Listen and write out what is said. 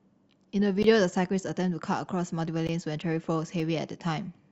in the video the cyclist attempted to cut across multiple lanes when traffic flow was heavy at that time